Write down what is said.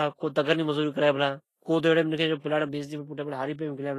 ، کو تگھاری جو ، کو ریڑی دکے پلا ، کو تو پوٹھے آلے بنیا کرون